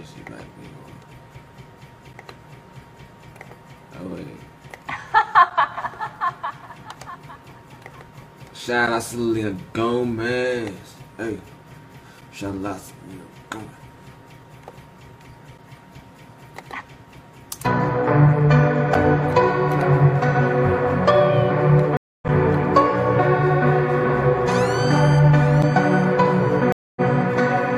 Selena Gomez. Hey, shout out